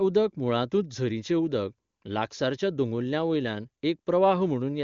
उदक मुळांतूच झरीचें उदक, लागसारच्या दोंगुल्ल्यां वयल्यान, एक प्रवाह म्हणून